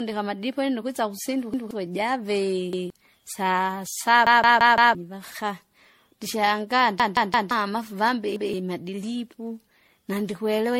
amadripu yaani nukwisa kusinduka isiku ijavili, saa saba pamunyi vaha, ndishangaa ndinumama afu vambikie imadiripu, nandikwelewa